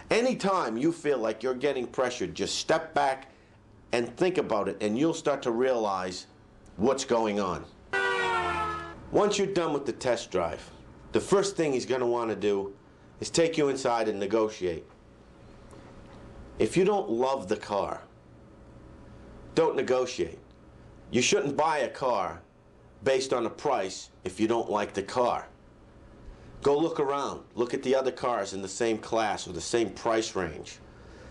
Anytime you feel like you're getting pressured, just step back and think about it, and you'll start to realize what's going on. Once you're done with the test drive, the first thing he's going to want to do is take you inside and negotiate. If you don't love the car, don't negotiate. You shouldn't buy a car based on a price if you don't like the car. Go look around. Look at the other cars in the same class or the same price range.